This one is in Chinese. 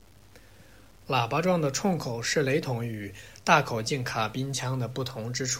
喇叭状的铳口是雷筒与大口径卡宾枪的不同之